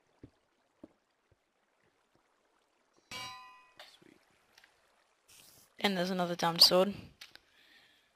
Sweet. And there's another diamond sword.